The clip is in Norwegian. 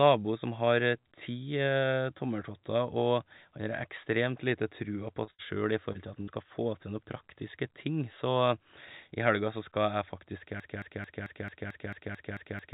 nabo som har ti tommeltotter, og han har ekstremt lite trua på seg sjøl i forhold til at han skal få til noe praktiske ting, så i helga så skal jeg faktisk platt.